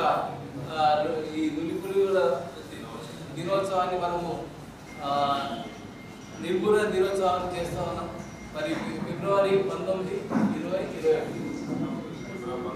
ఈ నులిపురుగుల దినోత్సవాన్ని మనము నిర్గుణ దినోత్సవాన్ని చేస్తూ ఉన్నాం మరి ఫిబ్రవరి పంతొమ్మిది ఇరవై ఇరవై